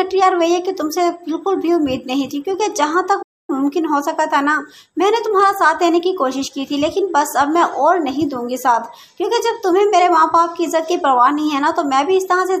घटिया रवैये कि तुमसे बिल्कुल भी उम्मीद नहीं थी क्योंकि जहाँ तक मुमकिन हो सका था ना मैंने तुम्हारा साथ देने करने की कोशिश की थी लेकिन बस अब मैं और नहीं दूंगी साथ क्योंकि जब तुम्हें मेरे माँ बाप की इज्जत की परवाह नहीं है ना तो मैं भी इस तरह से